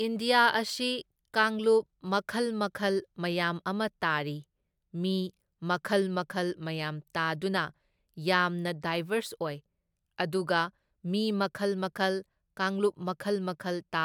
India ꯑꯁꯤ ꯀꯥꯡꯂꯨꯞ ꯃꯈꯜ ꯃꯈꯜ ꯃꯌꯥꯝ ꯑꯃ ꯇꯥꯔꯤ, ꯃꯤ ꯃꯈꯜ ꯃꯈꯜ ꯃꯌꯥꯝ ꯇꯥꯗꯨꯅ ꯌꯥꯝꯅ ꯗꯥꯏꯕꯔꯁ ꯑꯣꯏ, ꯑꯗꯨꯒ ꯃꯤ ꯃꯈꯜ ꯃꯈꯜ ꯀꯥꯡꯂꯨꯞ ꯃꯈꯜ ꯃꯈꯜ